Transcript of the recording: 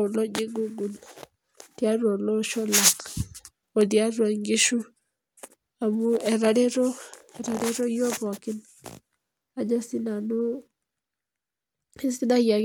loji google tiatua olosho lang' , o tiatua inkishu, amu etareto iyiok pookin. Ajo sii nanu eisidai eke